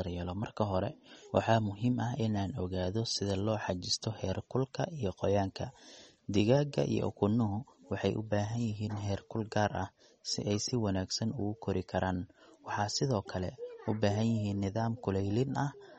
daryeelo. Marka hore, waxaa muhiim ah in aan ogaado sida loo xajisto heerkulka iyo qoyaanka. Digaagga iyo ukunuhu waxay u baahan yihiin heerkul gaar ah si ay si wanaagsan ugu kori karaan. Waxaan sidoo kale u baahanahay nidaam kuleylin ah